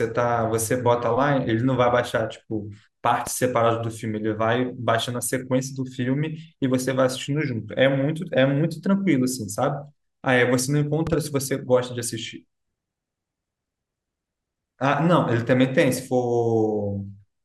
tá, você bota lá, ele não vai baixar, tipo, partes separadas do filme, ele vai baixando a sequência do filme e você vai assistindo junto. É muito, é muito tranquilo, assim, sabe? Aí você não encontra se você gosta de assistir. Ah, não, ele também tem, se for